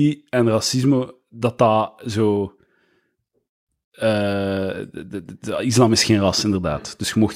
en racisme, dat dat zo... de, islam is geen ras, inderdaad. Dus je mocht